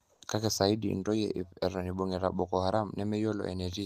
Kake saidi ontoyie ip eton eibungita Boko Haram nemeyioloi enetii.